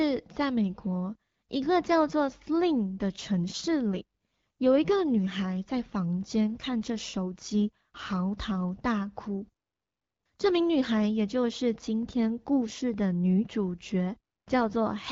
是，在美国一个叫做 s l i n 的城市里，有一个女孩在房间看着手机嚎啕大哭。这名女孩，也就是今天故事的女主角，叫做